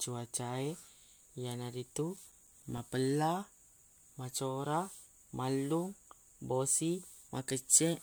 cuaca e yanaritu mapella macora mallung bosi makecce